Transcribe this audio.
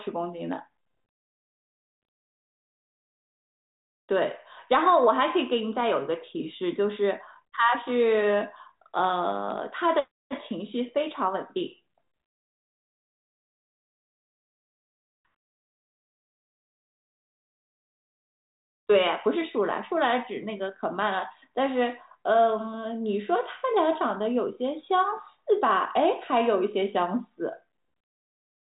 十公斤的，对，然后我还可以给你再有一个提示，就是他是呃，他的情绪非常稳定。对，不是树懒，树懒指那个可慢了，但是嗯、呃你说他俩长得有些相似吧？哎，还有一些相似。